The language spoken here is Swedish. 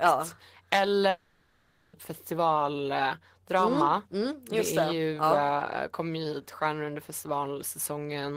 Ja. Eller festivaldrama. Mm, mm, det, är ju, ja. uh, kom ju hit stjärnor under festivalsäsongen.